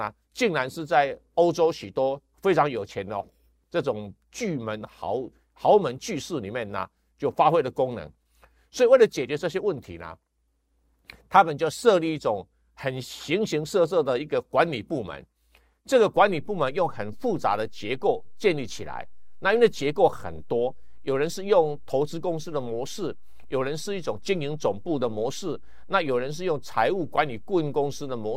呢，竟然是在欧洲许多非常有钱的这种巨门豪豪门巨氏里面呢就发挥了功能。所以为了解决这些问题呢，他们就设立一种很形形色色的一个管理部门。这个管理部门用很复杂的结构建立起来，那因为结构很多，有人是用投资公司的模式，有人是一种经营总部的模式，那有人是用财务管理顾问公司的模